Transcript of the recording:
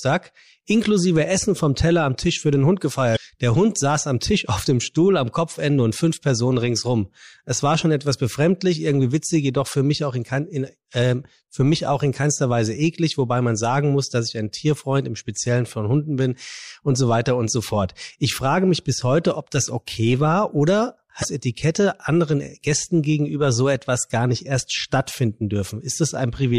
inklusive Essen vom Teller am Tisch für den Hund gefeiert Der Hund saß am Tisch auf dem Stuhl am Kopfende und fünf Personen ringsrum. Es war schon etwas befremdlich, irgendwie witzig, jedoch für mich auch in, kein, in äh, für mich auch in keinster Weise eklig, wobei man sagen muss, dass ich ein Tierfreund im Speziellen von Hunden bin und so weiter und so fort. Ich frage mich bis heute, ob das okay war oder aus Etikette anderen Gästen gegenüber so etwas gar nicht erst stattfinden dürfen? Ist es ein Privileg